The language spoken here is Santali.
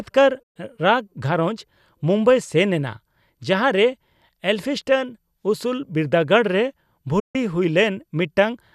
ᱚᱢᱵᱮᱫᱠᱟᱨ ᱨᱟᱜ ᱜᱷᱟᱸᱨᱚᱡᱽ ᱵᱩᱢᱵᱟᱭ ᱥᱮᱱ ᱮᱱᱟ, ᱡᱟᱦᱟᱸᱨᱮ ᱮᱞᱯᱷᱤᱥᱴᱚᱱ ᱩᱥᱩᱞ ᱵᱤᱨᱫᱟᱹᱜᱟᱲ ᱨᱮ ᱵᱷᱩᱨᱛᱤ ᱦᱩᱭ ᱞᱮᱱ ᱢᱤᱫᱴᱟᱝ